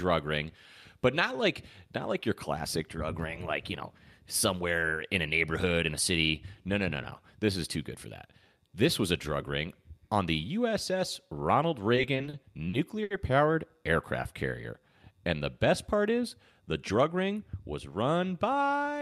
drug ring, but not like not like your classic drug ring, like you know somewhere in a neighborhood in a city. No, no, no, no. This is too good for that. This was a drug ring on the USS Ronald Reagan nuclear powered aircraft carrier. And the best part is the drug ring was run by